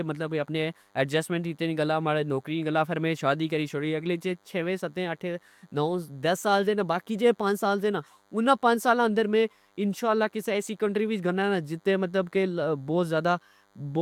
پہلے پنج سال ماڑے گزری گئے مطلب اپنے ایڈجسٹمنٹ کیتے نی گلہ ماڑے نوکری نی گلہ فیر میں شادی کری شوڑی اگلے چھیوے ستے اٹھے نو دس سال سے نا باقی جیڑے پنج سال سے نا انا پنج سالا میں انشااللہ میں کسہ ایسی کنٹری وچ گنا نا مطلب جتھے کہ بوت ذیدا